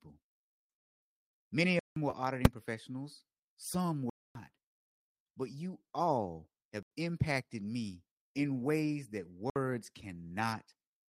people. Many of were auditing professionals, some were not. But you all have impacted me in ways that words cannot